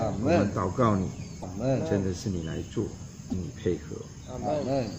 我们祷告你，门。真的是你来做，你配合。阿门。